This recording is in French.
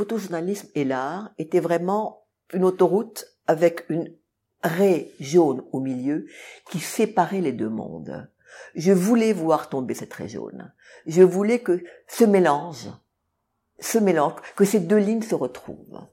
photojournalisme et l'art étaient vraiment une autoroute avec une raie jaune au milieu qui séparait les deux mondes. Je voulais voir tomber cette raie jaune. Je voulais que ce mélange, ce mélange, que ces deux lignes se retrouvent.